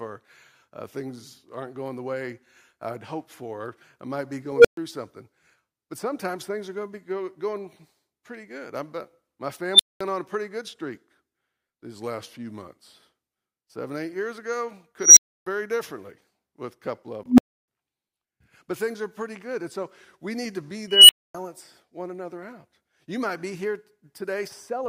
or uh, things aren't going the way I'd hoped for. I might be going through something. But sometimes things are going to be go, going pretty good. I'm, my family's been on a pretty good streak these last few months. Seven, eight years ago, could very differently with a couple of But things are pretty good. And so we need to be balance one another out. You might be here today